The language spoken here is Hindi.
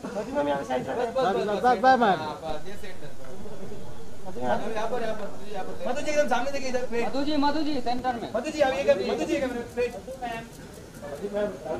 ma'am, यहाँ साइड बस बस बस बस मैम. मधु जी एकदम सामने देखिए इधर प्लेट मधु जी मधु जी सेंटर में मधु जी आइए मधु जी प्लेट